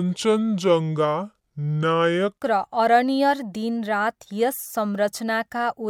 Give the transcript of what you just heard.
कञ्चनजङ्गा, नायक र अरण्यर दिन रात यस संरचनाका